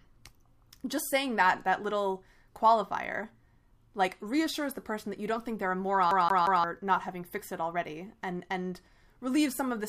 Just saying that, that little qualifier, like reassures the person that you don't think they're a moron for not having fixed it already and and relieves some of this